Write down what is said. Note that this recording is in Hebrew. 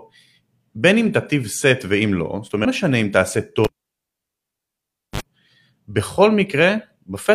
בין אם תטיב סט ואם לא, זאת אומרת, משנה אם תעשה טוב בכל מקרה, בפתח